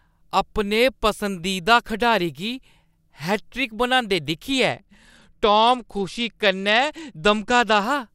अपने पसंदीदा खढारी गी हैट्रिक बनांदे दिक्खियै टॉम खुशी कन्नै दमका दा हा।